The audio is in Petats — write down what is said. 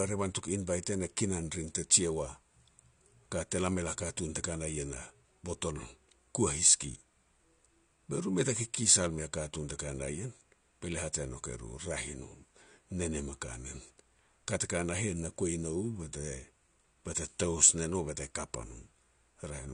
a revan tuku invite en e kinan rin te jia ua kate la mel a katun te ka na ien, a botol kua hiski, be ru mei ta kikisal mea katun te ka na ien. Be lia haj e nouk e ru, "Raeh i no, nen niam a kanen. Ka te ka na heh na kuai no u bate-bate tous ne no bete kap a no. Raeh i no,